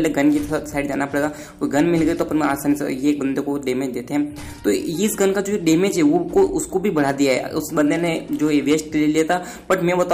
gun की side जाना पड़ेगा और गन मिल गई तो अपन आसानी से ये बंदे को डैमेज देते हैं तो इस गन का जो डैमेज है वो उसको भी बढ़ा दिया है उस बंदे ने जो वेस्ट ले लिया था बट मैं बता